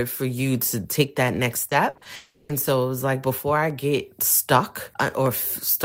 for you to take that next step. And so it was like, before I get stuck uh, or f- start